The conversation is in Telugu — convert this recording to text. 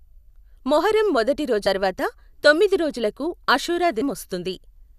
మొహర్రం మొదటి రోజు తర్వాత తొమ్మిది రోజులకు అషూరా దినం వస్తుంది.